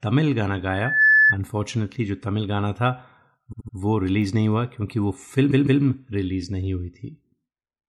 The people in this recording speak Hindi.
तमिल गाना गाया अनफॉर्चुनेटली जो तमिल गाना था वो रिलीज़ नहीं हुआ क्योंकि वो फिल्म रिलीज़ नहीं हुई थी